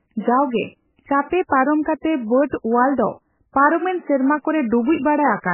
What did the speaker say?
ᱡᱟᱣᱜᱮ ᱪᱟᱯᱮ ᱯᱟᱨᱚᱢ ᱠᱟᱛᱮ ᱵᱟᱸᱴᱼᱳᱣᱟᱞ ᱫᱚ ᱯᱟᱨᱚᱢᱮᱱ ᱥᱮᱨᱢᱟ ᱠᱚᱨᱮ ᱰᱩᱵᱩᱡ ᱵᱟᱲᱟ ᱟᱠᱟᱱᱟ